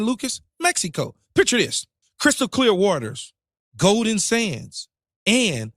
Lucas, Mexico. Picture this crystal clear waters, golden sands, and